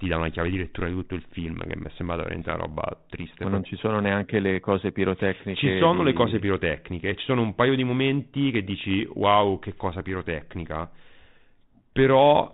ti dà una chiave di lettura di tutto il film, che mi è sembrata veramente una roba triste. Ma non ci sono neanche le cose pirotecniche? Ci sono di... le cose pirotecniche, ci sono un paio di momenti che dici wow che cosa pirotecnica, però...